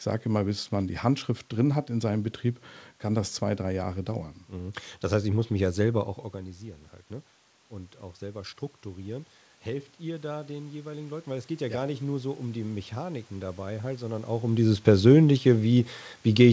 ich sage immer, bis man die Handschrift drin hat in seinem Betrieb, kann das zwei, drei Jahre dauern. Mhm. Das heißt, ich muss mich ja selber auch organisieren halt, ne? und auch selber strukturieren. Helft ihr da den jeweiligen Leuten? Weil es geht ja, ja, gar nicht nur so um die Mechaniken dabei halt, sondern auch um dieses Persönliche, wie, wie gehe ich